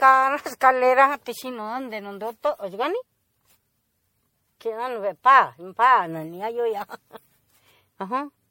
kan ecalera, tixhi no de no nró tó xhijaní inda nuvee pá no pá na ni yá jajaja uj